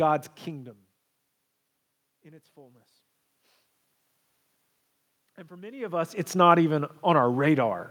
God's kingdom in its fullness. And for many of us, it's not even on our radar